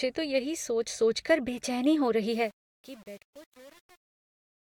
तो यही सोच सोचकर बेचैनी हो रही है कि बेड को जोड़ा कैसे जाएगा।